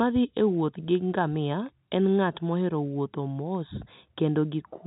ma thi e wuoth gi ngamia en ng'at mohero wuotho mos kendo gi